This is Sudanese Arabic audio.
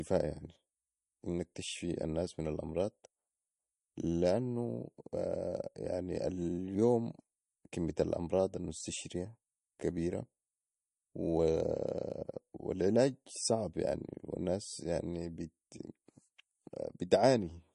الشفاء انك تشفي الناس من الامراض لانو اليوم كميه الامراض المستشريه كبيره و العلاج صعب يعني والناس يعني بتعاني